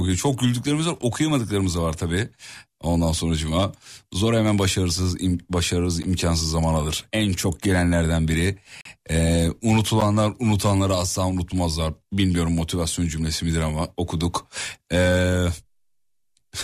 iyi. Çok güldüklerimiz var okuyamadıklarımız var tabi. Ondan sonra cuma zor hemen başarısız im, başarısız imkansız zaman alır. En çok gelenlerden biri. Ee, unutulanlar unutanları asla unutmazlar. Bilmiyorum motivasyon cümlesi midir ama okuduk. Ee...